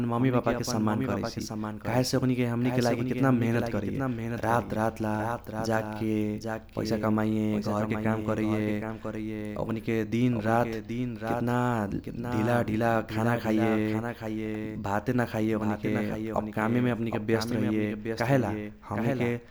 हमनिके अपन मम्मी पापाके सम्मान करैसीई काहेसे ओकनीके हमनिके लागि केतना मिहीनेत करैये। रात रातला जागके पैसा कमाइये ,घर के काम करैये, ओकनीके दिन रात केतना ढीला ढीला खाना खाइये ,भाते नखाइये ओकनीके, अब कामेमे ओनिके ब्यस्त रहैये काहेला